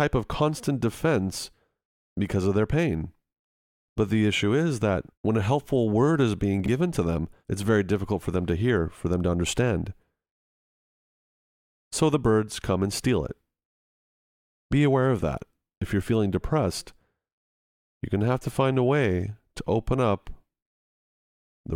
type of constant defense because of their pain. But the issue is that when a helpful word is being given to them, it's very difficult for them to hear, for them to understand. So the birds come and steal it. Be aware of that. If you're feeling depressed, you're going to have to find a way to open up the